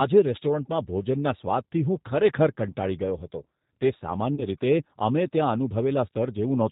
આજે રેસ્ટોરન્ટમાં ભોજનના સ્વાદથી હું ખરેખર કંટાળી ગયો હતો. તે સામાન્ય રીતે અમે ત્યાં અનુભવેલા સ્તર જેવું